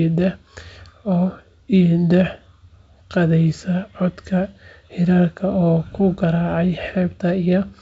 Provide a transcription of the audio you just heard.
dhex qaadeysa, codka hirarka oo ku garaacaya xeebta ayaa